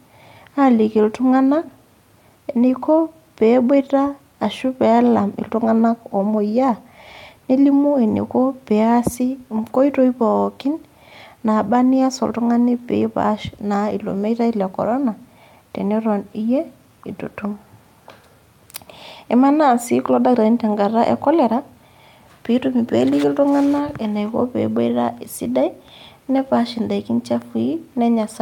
aliki iltung'anak, eniko peboita ashu pelam iltung'anak omoyiaa, nelimu eniko peesi inkoitoi pookin, naba nias oltung'ani pipaash naa ilo meitai le corona, teneton iyie, itu itum. Emanaa si kulo dakitarini tenkata e cholera, peliki iltung'anak enaiko peboita esidai, nepaash idaikin chafui, nenya